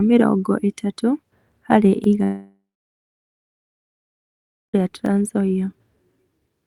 mĩrongo ĩtatũ harĩ igana kũria Trans Nzoia